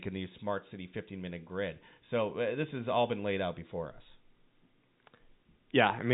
a new smart city 15-minute grid. So uh, this has all been laid out before us yeah, I mean,